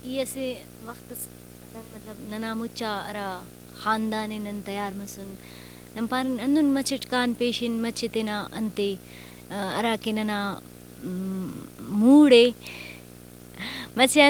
اسہ وختس ننا مُچا خاندان نن تیار مسُن نن پان کان مچہ پیشن سیل و سواد ئس